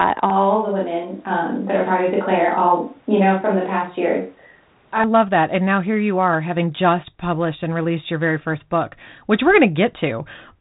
All the women um, that are part of Declare, all, you know, from the past years. I love that. And now here you are having just published and released your very first book, which we're going to get to.